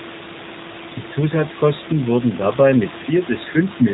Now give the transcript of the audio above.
Die Zusatzkosten wurden dabei mit vier bis fünf